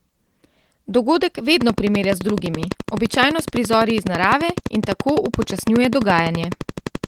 Dogodek vedno primerja z drugimi, običajno s prizori iz narave, in tako upočasnjuje dogajanje.